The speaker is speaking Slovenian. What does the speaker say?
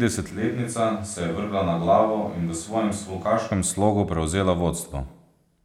Triintridesetletnica se je vrgla na glavo in v svojem smukaškem slogu prevzela vodstvo.